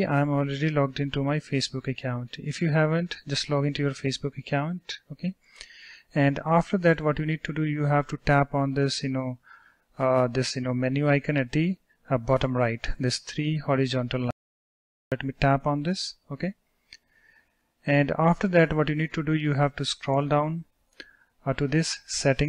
I'm already logged into my Facebook account if you haven't just log into your Facebook account okay and after that what you need to do you have to tap on this you know uh, this you know menu icon at the uh, bottom right this three horizontal let me tap on this okay and after that what you need to do you have to scroll down uh, to this settings